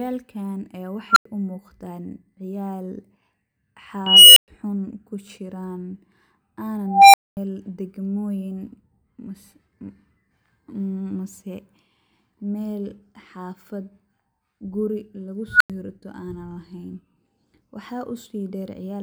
Ciyaalkaan ayaay wax u muuqdaan cyaal haalad xun ku jiraan aanan meel degmooyin mise meel xaafad guri lagu xirto aanan leheen. Waxaa u sii dheer